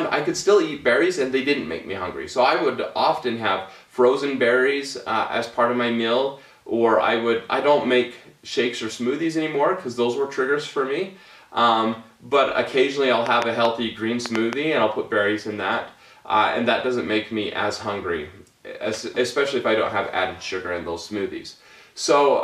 I could still eat berries and they didn't make me hungry. So I would often have frozen berries uh, as part of my meal, or I would, I don't make shakes or smoothies anymore because those were triggers for me. Um, but occasionally I'll have a healthy green smoothie and I'll put berries in that, uh, and that doesn't make me as hungry, as, especially if I don't have added sugar in those smoothies. So,